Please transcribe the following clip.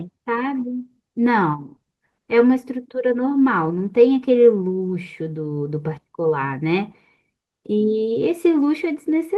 sabe? Não. É uma estrutura normal, não tem aquele luxo do, do particular, né? E esse luxo é